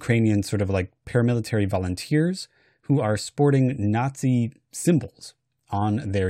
Ukrainian sort of like paramilitary volunteers who are sporting Nazi symbols on their